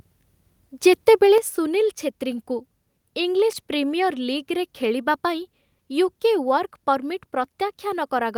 ଯେତେବେଳେ ସୁନୀଲ ଛେତ୍ରୀଙ୍କୁ English Premier ଲିଗ୍‌ରେ ଖେଳିବା ପାଇଁ ୟୁ.କେ. ୱାର୍କ ପର୍ମିଟ୍ ପ୍ରତ୍ୟାଖ୍ୟାନ କରାଗଲା,